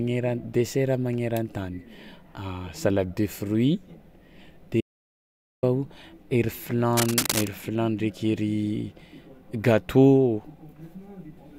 magneran- desera magnerantany salade de fruit de koa ery flan ery flan dreky ery gatô.